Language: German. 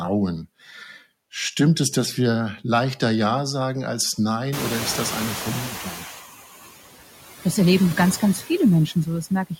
trauen. Stimmt es, dass wir leichter Ja sagen als Nein oder ist das eine Vermutung? Das erleben ganz, ganz viele Menschen so. Das merke ich